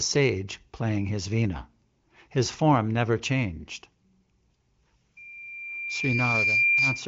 sage playing his vina. His form never changed. Sri Narada answered,